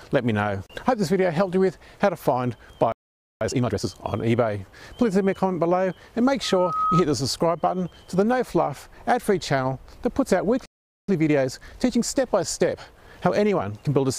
let me know. I hope this video helped you with how to find buyers' email addresses on eBay. Please leave me a comment below and make sure you hit the subscribe button to the No Fluff ad-free channel that puts out weekly videos teaching step-by-step step by step step how anyone can build a